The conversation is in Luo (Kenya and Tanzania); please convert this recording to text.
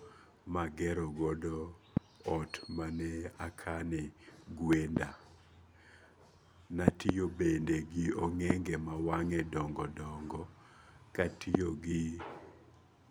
magero godo ot mane akane gwenda natiyo bende gi onge'ge ma wange' dongo' dongo', katiyogi